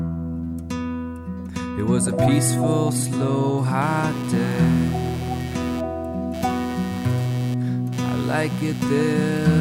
It was a peaceful, slow, hot day. I like it this